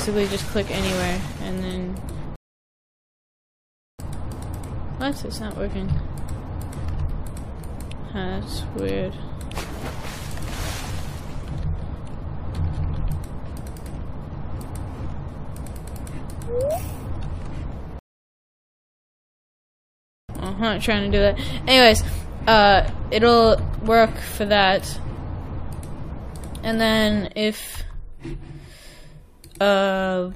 basically just click anywhere and then what? It's not working. That's weird. Uh-huh, I'm not trying to do that. Anyways, uh, it'll work for that. And then if, uh,